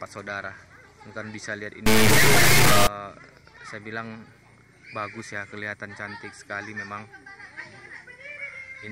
saudara kan bisa lihat ini eh, saya bilang bagus ya kelihatan cantik sekali memang